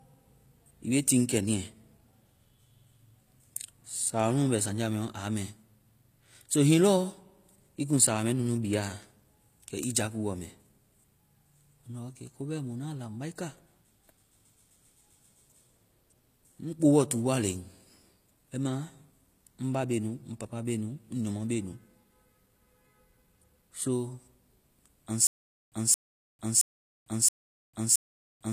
ii be tiiŋkɛ niiɛ. Sawa munu bɛ saŋja mɛ ɔ, a mɛ. So hiŋi lɔ ii kuŋ sawa mɛ nunu bia, ii jakuɔ mɛ. Ndɔ okay. Ŋna laŋ, baika. Ŋ kpoɔtu wa leŋ. Bɛma ŋ ba be nu, ŋ papa be nu, ŋ nyɔmɔ be nu. So aŋ